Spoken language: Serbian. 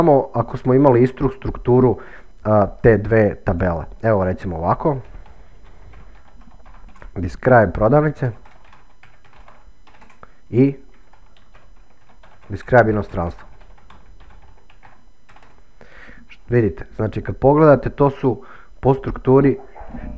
samo ako smo imali istru strukturu a, uh, te dve tabele. Evo recimo ovako. Describe prodavnice i iz kraja inostranstva. Vidite, znači kad pogledate to su po strukturi,